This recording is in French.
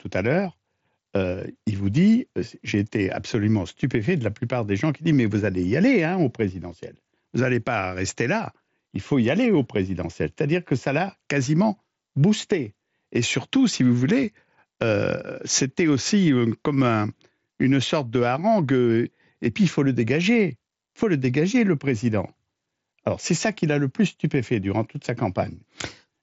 tout à l'heure, euh, il vous dit, euh, j'ai été absolument stupéfait de la plupart des gens qui disent, mais vous allez y aller hein, au présidentiel. Vous n'allez pas rester là. Il faut y aller au présidentiel. C'est-à-dire que ça l'a quasiment boosté. Et surtout, si vous voulez, euh, c'était aussi euh, comme une sorte de harangue. Euh, et puis, il faut le dégager. Il faut le dégager, le président. Alors, c'est ça qu'il a le plus stupéfait durant toute sa campagne.